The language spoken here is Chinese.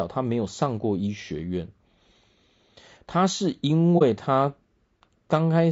他没有上过医学院，他是因为他刚开